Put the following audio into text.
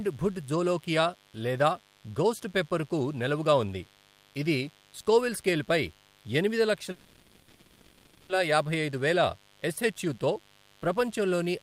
భుట్ జోలోకియా లేదా ఘోస్ట్ పెప్పర్కు నెలవుగా ఉంది, ఇది స్కోవిల్ స్కేల్పై ఎనిమిది లక్షల యాభై ఐదు వేల ఎస్ఎచ్యూ తో ప్రపంచంలోని